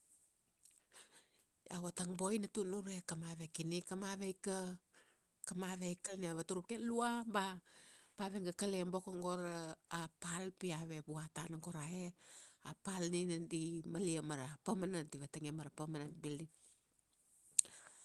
Iau vatang boina tuna ure kamave kini. Kamave ika, kamave ika nia avatur vake, lua ba pave ga kale boko go ra, a pal, pi ave vua tana go ra e, a pal nina di malia mara, a permanant, di vatangia mara permanant building.